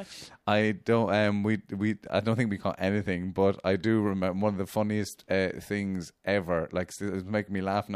much? I don't. Um, we we I don't think we caught anything, but I do remember one of the funniest uh, things ever. Like it's making me laugh now,